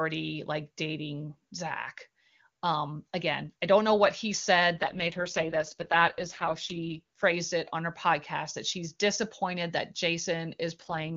already like dating zach um, again, I don't know what he said that made her say this, but that is how she phrased it on her podcast that she's disappointed that Jason is playing